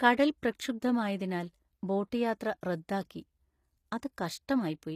കടൽ പ്രക്ഷുബ്ധമായതിനാൽ ബോട്ട് യാത്ര റദ്ദാക്കി, അത് കഷ്ടമായിപ്പോയി.